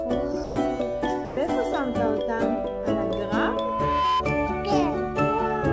ואיפה שמת אותם?